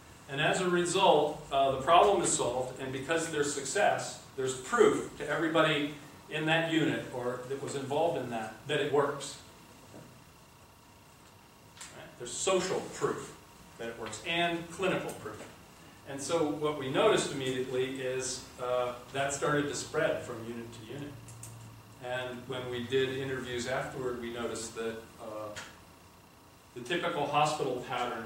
And as a result, uh, the problem is solved, and because there's success, there's proof to everybody in that unit or that was involved in that that it works. Right? There's social proof that it works and clinical proof. And so what we noticed immediately is uh, that started to spread from unit to unit. And when we did interviews afterward, we noticed that uh, the typical hospital pattern,